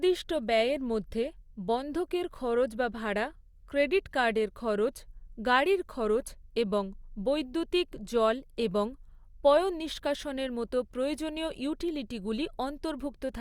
ব্যয়ের মধ্যে বন্ধকীর খরচ বা ভাড়া, ক্রেডিট কার্ডের খরচ, গাড়ির খরচ এবং বৈদ্যুতিক, জল এবং পয়ঃনিষ্কাশনের মতো প্রয়োজনীয় ইউটিলিটিগুলি অন্তর্ভুক্ত